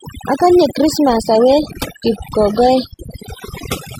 akanye krismas awe kipkokoe